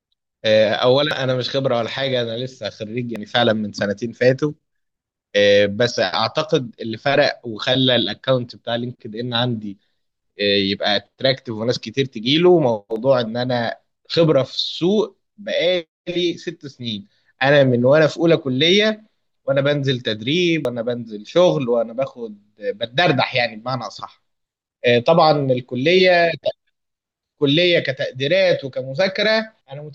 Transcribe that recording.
آه، اولا انا مش خبره ولا حاجه انا لسه خريج يعني فعلا من سنتين فاتوا آه، بس اعتقد اللي فرق وخلى الاكونت بتاع لينكد ان عندي آه، يبقى اتراكتيف وناس كتير تجيله موضوع ان انا خبره في السوق بقالي ست سنين انا من وانا في اولى كليه وانا بنزل تدريب وانا بنزل شغل وانا باخد بتدردح يعني بمعنى اصح آه، طبعا الكليه الكليه كتقديرات وكمذاكره انا